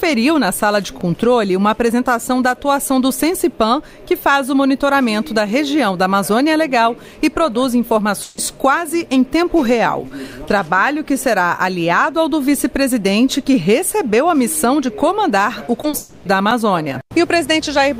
conferiu na sala de controle uma apresentação da atuação do Sensipan, que faz o monitoramento da região da Amazônia Legal e produz informações quase em tempo real. Trabalho que será aliado aliado ao do vice-presidente, que recebeu a missão de comandar o Conselho da Amazônia. E o presidente Jair